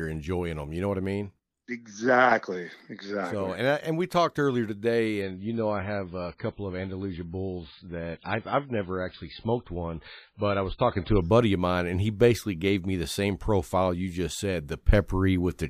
enjoying them. You know what I mean? Exactly. Exactly. So, and I, and we talked earlier today, and you know, I have a couple of Andalusia bulls that I've I've never actually smoked one, but I was talking to a buddy of mine, and he basically gave me the same profile you just said: the peppery with the